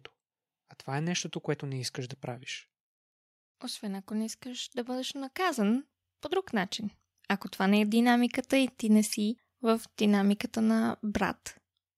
А това е нещото, което не искаш да правиш. Освен ако не искаш да бъдеш наказан по друг начин. Ако това не е динамиката и ти не си в динамиката на брат.